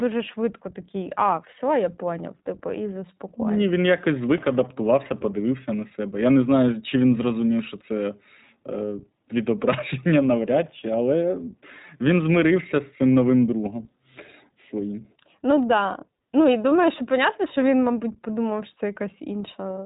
дуже швидко такий, а, все, я поняв, типу, і заспокоївся. Ні, він якось звик адаптувався, подивився на себе. Я не знаю, чи він зрозумів, що це е, відображення навряд чи, але він змирився з цим новим другом своїм. Ну так. Да. Ну і думаю, що понятно, що він, мабуть, подумав, що це якась інша